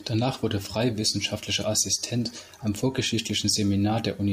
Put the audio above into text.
Danach wurde Frey Wissenschaftlicher Assistent am "Vorgeschichtlichen Seminar" der